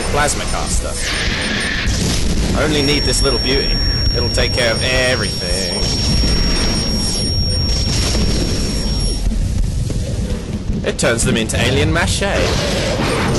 plasma caster. I only need this little beauty. It'll take care of everything. It turns them into alien mache.